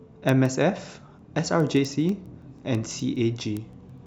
M S F S R J C and C A G